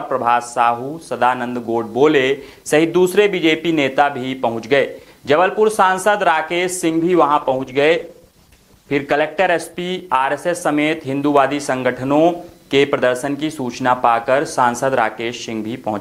प्रभात साहू सदानंद गोड बोले सहित दूसरे बीजेपी नेता भी पहुंच गए जबलपुर सांसद राकेश सिंह भी वहां पहुंच गए फिर कलेक्टर एसपी आरएसएस समेत हिंदूवादी संगठनों के प्रदर्शन की सूचना पाकर सांसद राकेश सिंह भी पहुंचे